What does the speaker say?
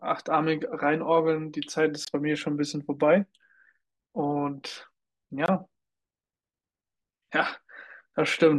achtarmig reinorgeln, die Zeit ist bei mir schon ein bisschen vorbei. Und ja, ja, das stimmt.